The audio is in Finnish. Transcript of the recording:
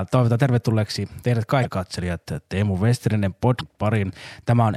toivotan tervetulleeksi teidät kaikki ja katselijat Teemu Westerinen podcastin parin. Tämä on